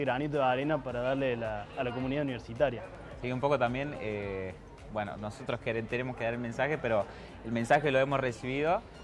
granito de arena para darle a la comunidad universitaria. Sí, un poco también, eh, bueno, nosotros tenemos que dar el mensaje, pero el mensaje lo hemos recibido